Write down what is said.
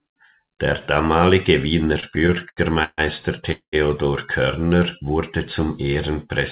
Der damalige Wiener Bürgermeister Theodor Körner wurde zum Ehrenpräsidenten